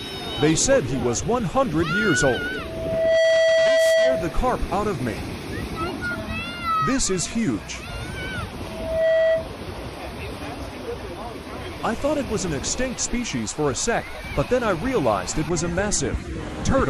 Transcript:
They said he was 100 years old. This scared the carp out of me. This is huge. I thought it was an extinct species for a sec, but then I realized it was a massive turtle.